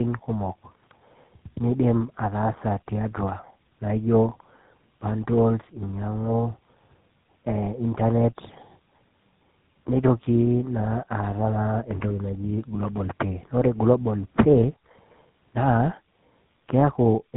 kumok. niidim ataasa tiatua naijo, bundles ainyiangu, internet .neitoki naa aata naa entoki naji global pay. ore global pay naa keeku